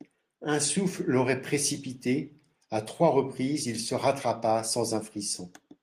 Un souffle l'aurait précipité, à trois reprises il se rattrapa, sans un frisson.